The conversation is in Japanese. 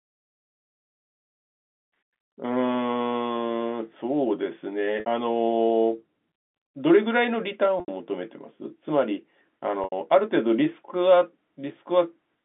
うーん、そうですね。あのーどれぐらいのリターンを求めてますつまり、あの、ある程度リスクは、リスクは